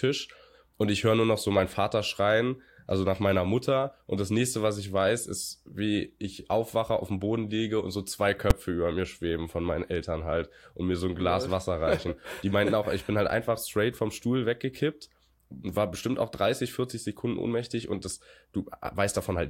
und ich höre nur noch so meinen Vater schreien, also nach meiner Mutter. Und das nächste, was ich weiß, ist, wie ich aufwache, auf dem Boden liege und so zwei Köpfe über mir schweben von meinen Eltern halt und mir so ein Glas Wasser reichen. Die meinten auch, ich bin halt einfach straight vom Stuhl weggekippt war bestimmt auch 30, 40 Sekunden ohnmächtig und das, du weißt davon halt